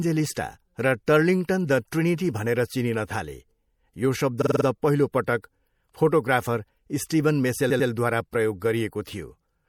Evangelista र Turlington the Trinity भनेर चिनिन थाले, यो शब्द पहिलो पटक फोटोग्राफर स्टिवन मेसेलद्वारा प्रयोग गरिएको थियो